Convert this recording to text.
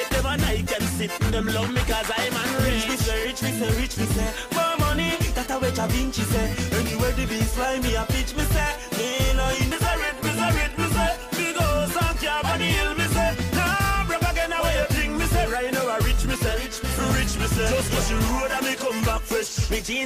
them and I can sit. Them love me cause I'm an rich. Rich me say, rich me say, rich me say. More money, that a way Ja say. Anywhere the beast fly me a pitch me say. Me nah you Just cause she road and me come back fresh Me jeans